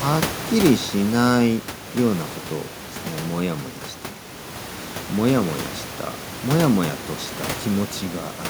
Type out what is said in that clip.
はっきりしないようなことですねモヤモヤしているモヤモヤしたモヤモヤとした気持ちがあ